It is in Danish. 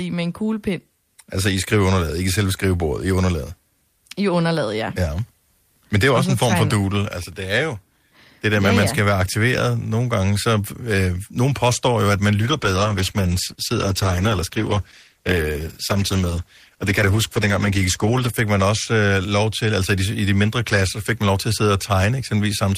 i med en kuglepind. Altså i skriver underlaget, ikke selv selve skrivebordet, i underlaget. I underlaget, ja. Ja. Men det er jo også en form for doodle. Altså det er jo det der med, ja, ja. at man skal være aktiveret. Nogle gange, så øh, nogen påstår jo, at man lytter bedre, hvis man sidder og tegner eller skriver øh, samtidig med. Og det kan jeg da huske, for dengang man gik i skole, der fik man også øh, lov til, altså i de, i de mindre klasser, fik man lov til at sidde og tegne, eksempelvis